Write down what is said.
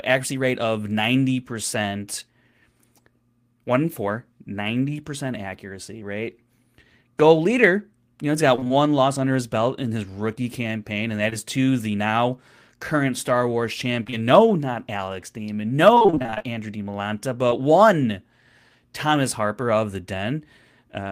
accuracy rate of ninety percent. One four. 90% accuracy rate. Gold Leader, you know, he's got one loss under his belt in his rookie campaign, and that is to the now current Star Wars champion. No, not Alex Damon. No, not Andrew DiMolanta, but one Thomas Harper of the Den.